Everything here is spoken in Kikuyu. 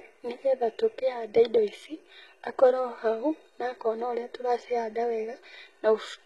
nĩ getha tũkĩhanda indo ici, akorwo hau na akona ũrĩa tũracihanda wega na